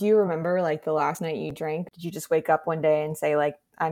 Do you remember like the last night you drank? Did you just wake up one day and say like I'm